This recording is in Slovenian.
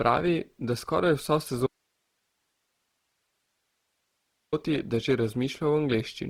Pravi, da skoraj vso sezono zaloti, da že razmišlja v angleščini.